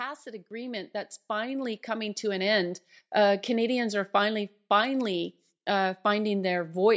tacit agreement that's finally coming to an end. Uh, Canadians are finally, finally uh, finding their voice